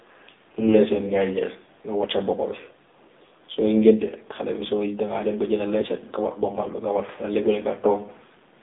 lañset ngay jël nga wat sa boppa bi, sooy ngénte xale bi soo koy dangaa dem nga jënda lañset nga wat bopam bi nga wat boppam bi nga wat, léeg-léeg nga toog